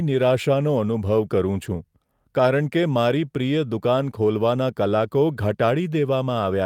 નિરાશાનો અનુભવ કરું છું, કારણ કે મારી પ્રિય દુકાન ખોલવાના કલાકો ઘટાડી દેવામાં આવ્યા